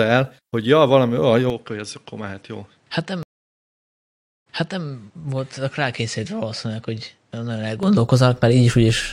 el, hogy ja, valami, ó, ah, jó, oké, ez akkor mehet jó. Hát nem volt rákényszerítve valószínűleg, hogy nagyon elgondolkoznak, mert így is úgy is